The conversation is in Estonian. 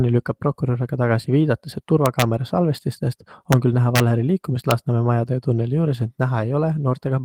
lükkab prokurör aga tagasi, viidates, et turvakaamera salvestistest on küll näha Valeri liikumist Lasnamäe majade ja tunneli juures, ent näha ei ole noortekamba